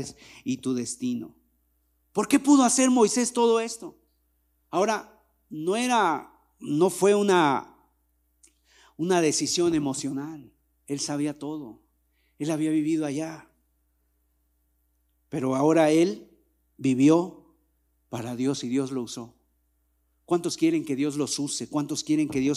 y tu destino. ¿Por qué pudo hacer Moisés todo esto? Ahora, no era, no fue una, una decisión emocional. Él sabía todo. Él había vivido allá. Pero ahora él vivió para Dios y Dios lo usó. ¿Cuántos quieren que Dios los use? ¿Cuántos quieren que Dios